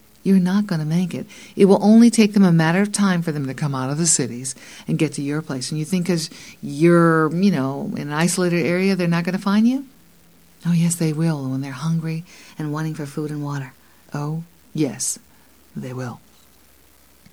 you're not going to make it. It will only take them a matter of time for them to come out of the cities and get to your place. And you think because you're, you know, in an isolated area, they're not going to find you? Oh, yes, they will when they're hungry and wanting for food and water. Oh, yes, they will.